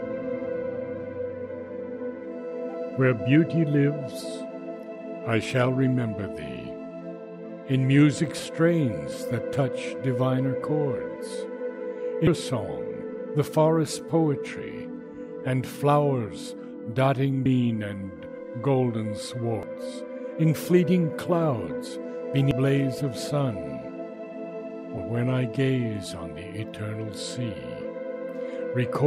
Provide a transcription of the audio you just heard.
Where beauty lives, I shall remember thee. In music strains that touch diviner chords, song, the forest poetry, and flowers dotting green and golden swards, in fleeting clouds beneath blaze of sun, or when I gaze on the eternal sea. Recall